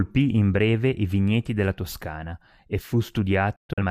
Colpì in breve i vigneti della Toscana e fu studiato dal